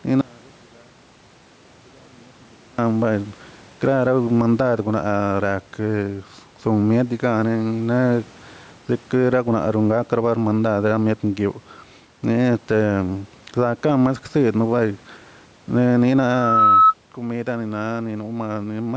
yoogan krara mandad naꞌ rakə somiet gane zekenaꞌ wgarongakə gakrbaarmandad lamet ndiuꞌ neꞌ tezakan matzsiwdoo nee ninaa comida ninaaa nimas